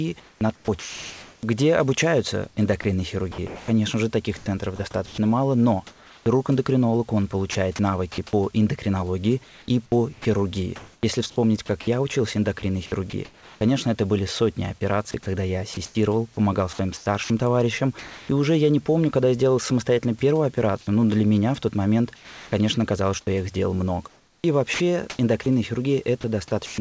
и надпочечники. Где обучаются эндокринной хирургии? Конечно же, таких центров достаточно мало, но хирург-эндокринолог, он получает навыки по эндокринологии и по хирургии. Если вспомнить, как я учился эндокринной хирургии, конечно, это были сотни операций, когда я ассистировал, помогал своим старшим товарищам, и уже я не помню, когда я сделал самостоятельно первую операцию, но для меня в тот момент, конечно, казалось, что я их сделал много. И вообще эндокринная хирургия — это достаточно